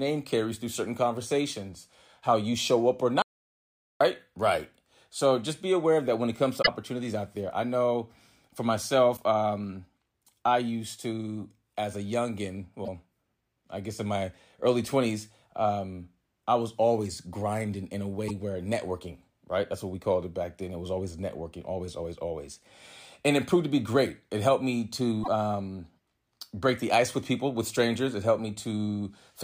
name carries through certain conversations, how you show up or not, right? Right. So just be aware of that when it comes to opportunities out there. I know for myself, um, I used to, as a youngin, well, I guess in my early 20s, um, I was always grinding in a way where networking, right? That's what we called it back then. It was always networking, always, always, always. And it proved to be great. It helped me to um, break the ice with people, with strangers. It helped me to